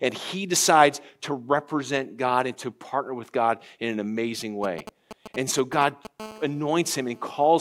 and he decides to represent God and to partner with God in an amazing way. And so God anoints him and calls